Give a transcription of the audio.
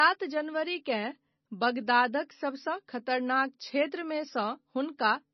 सात जनवरीकेँ बगदादक सबसँ खतरनाक क्षेत्रमे सँ हुनका